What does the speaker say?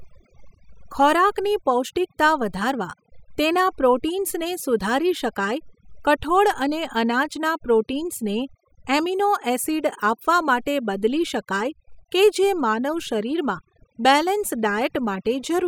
ખોરાકની પૌષ્ટીકતા વધારવા તેના પ્રોટિન્સને સુધારી શકાય, કઠોળ અને અનાજના પ્રોટિન્સને એમીનો એસિડ આપવા માટે બદલી શકાય, કે જે માનવ શરીરમા બેલેન્સ ડાયટ માટે